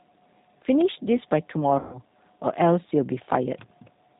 finish this by tomorrow or else you'll be fired